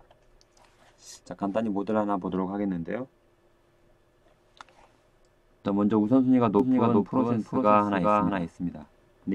자, 간단히 모델 하나 보도록 하겠는데요. 먼저 우선순위가 높은 프로세스가 하나 있습니다. 근데